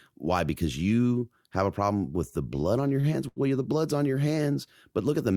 Why? Because you have a problem with the blood on your hands? Well, the blood's on your hands, but look at the